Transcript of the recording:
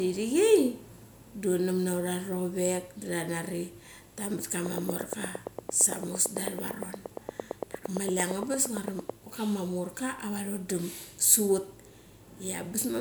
diwa iri chei da unam na ura rovek da tanari da tamat ka morka samuk sda aravaron. Dak mali angabas ngoram ka ma morka ava ro dam sava ra ut ia angabas